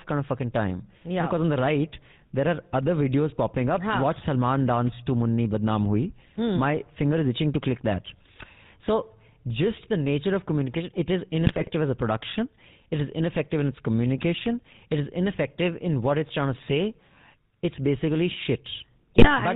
kind of fucking time. Yeah. Because on the right, there are other videos popping up. Watch Salman dance to Munni Badnam Hui. Hmm. My finger is itching to click that. So, just the nature of communication, it is ineffective as a production. It is ineffective in its communication. It is ineffective in what it's trying to say. It's basically shit. Yeah. But